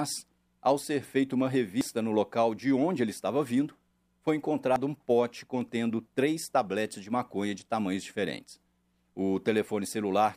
ao ser feita uma revista no local de onde ele estava vindo, foi encontrado um pote contendo três tabletes de maconha de tamanhos diferentes. O telefone celular